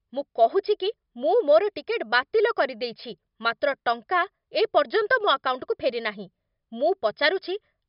ମୁଁ କହୁଛି କି ମୁଁ ମୋର ଟିକେଟ୍ ବାତିଲ କରିଦେଇଛି, ମାତ୍ର ଟଙ୍କା ଏ ପର୍ଯ୍ୟନ୍ତ ମୋ ଆକାଉଣ୍ଟକୁ ଫେରିନାହିଁ। ମୁଁ ପଚାରୁଛି,